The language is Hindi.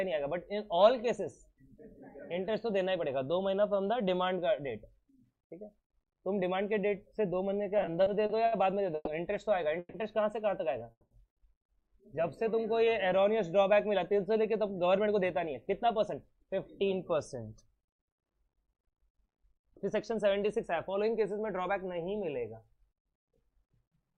नहीं आएगा but in all cases interest तो देना ही पड़ेगा दो महीना फ्रॉम द डिमांड का डेट ठीक है तुम डिमांड के डेट से दो महीने के अंदर दे दो या बाद में दे दो इंटरेस्ट तो आएगा इंटरेस्ट कहाँ से कहाँ तक आएगा जब से तुमको ये एरोनियस ड्रॉबैक मिला तीन सौ लेके तब गवर्नमेंट को देता नहीं है कितना percent fifteen percent section seventy six है फॉलोइंग केसेस में ड्रॉबैक नहीं मिलेगा